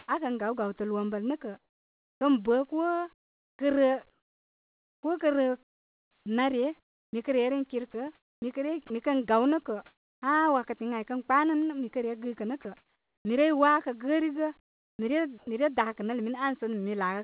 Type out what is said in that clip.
A'a kən gaw gawtəl wombəl nə kə', kən bə' ko kə rəə ko kə rə naaree, mikə re ren kirkəə, mikə ryə mikə gaw nə kə haa wakatin ai kə kpaunə nə' mi kə re gɨkə nə kə mi rey waakə gərigə. Mi re gɨ, mire daa kə nɨl minə ani sə min mi laakə